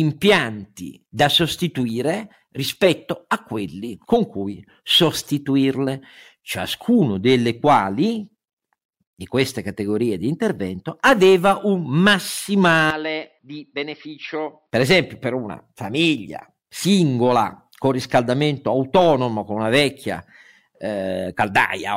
impianti da sostituire rispetto a quelli con cui sostituirle, ciascuno delle quali, di queste categorie di intervento, aveva un massimale di beneficio. Per esempio, per una famiglia singola con riscaldamento autonomo, con una vecchia eh, caldaia